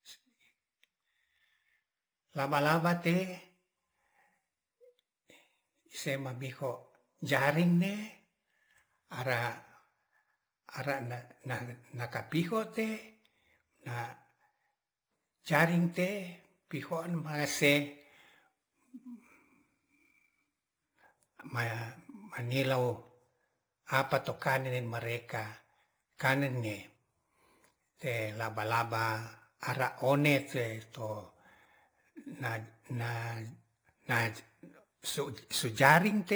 laba-laba te'e semabiho jaring ne ara, ara nakapiho te na jaring te pihoa marse ma- manilou apato kanen nen mareka kanen'ne laba-laba ara one se to sujaring te,